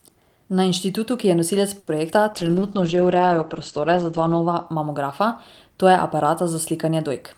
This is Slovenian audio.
Na inštitutu, ki je nosilec projekta, trenutno že urejajo prostore za dva nova mamografa, to je aparata za slikanje dojk.